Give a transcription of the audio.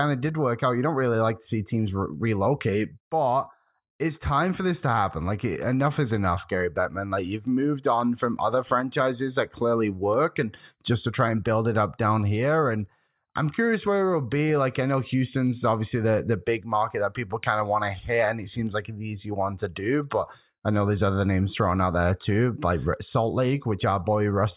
kind of did work out. You don't really like to see teams re- relocate, but it's time for this to happen. Like it, enough is enough, Gary Bettman. Like you've moved on from other franchises that clearly work, and just to try and build it up down here. And I'm curious where it'll be. Like I know Houston's obviously the the big market that people kind of want to hit, and it seems like an easy one to do, but. I know there's other names thrown out there too, like Salt Lake, which our boy Rusty